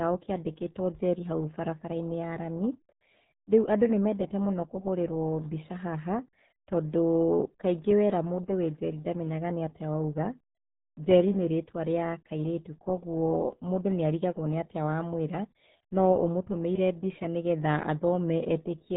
kĩandĩkĩtwo Njeri hau bara-inĩ ya rami. Rĩu andũ nĩ mendete mũno kũhũrĩrwo mbica haha tondũ kaingĩ wera mũndũ wĩ Njeri ndamenyaga nĩ atĩa wa uga. Njeri nĩ rĩtwa rĩa kairĩtu koguo mũndũ nĩ arigagwo nĩ atĩa wa mwĩra, no ũmũtũmĩire mbica nĩgetha athome etĩkie